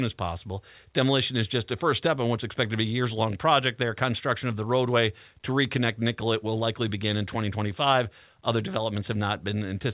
as possible. Demolition is just a first step in what's expected to be a years long project there. Construction of the roadway to reconnect Nicollet will likely begin in 2025. Other developments have not been